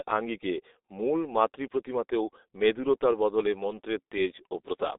আঙিকে মূল মাতৃপ্রতিমাতেও মেদুরতার বদলে মন্ত্রের তেজ ও প্রতাপ